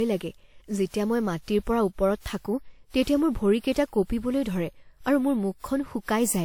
লাগে। যেতিয়া মই মাটিৰ পৰা ওপৰত থাকোঁ তেতিয়া মোৰ ভৰিকেইটা কঁপিবলৈ ধৰে আৰু মোৰ মুখখন শুকাই যায়।